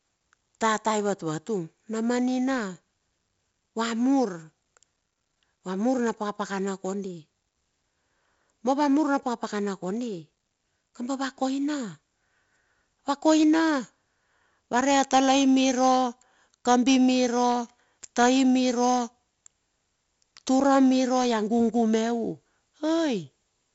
Tata i vatvatung na manina va mur, va mur na pakapakana kondi. Ma va mur na pakapakana kondi kamba va koina, va koina. Va re a talaim iro, kambim iro, taim iro turam iro, ia gugu me u. Ai